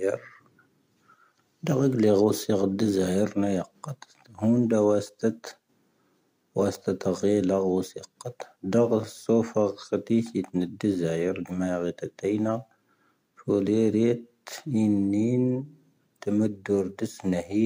ⴷⴰⵇⵉⵍⵉⴳⵡoⵙ ⵢⴰⴳⴷⵉⵣⴰⵢⴰⵔ ⵏⴰ ⵢⴰⴽⵇⴰⵜ. ⵀⵓⵏⴷⴰ ⵡⴰⵙⵜⴰⵜ. ⵡⴰⵙⵜⴰⵜ ⴰⴳⵉⵍⴰⴳⵡoⵙ ⵢⴰⴽⵇⴰⵜ. ⴷⴰⵇⵉⵍ ⵙoⴼⴰⴽ ⴽⵜⵉⵙⵉ ⵜⵏⴰⴷⴷⵉⵣⴰⵢⴰⵔ ⵏⴰ ⵎⴰⵡⴻⵜⴰⵜⵉⵏⴰ. ⴼⵓⵍⵉⵔⴻⵉⵜ ⵉⵏⵉⵏ. ⵜⵓⵎⵓⴷⴷⵓⵔ ⴷⵉⵙ ⵏⴰⵀⵉ ⴷⴰⴽⴻⵀⵔⴻⵜ ⵉⵔⴰⴽⵀⴻⴻⵙⴰⵏ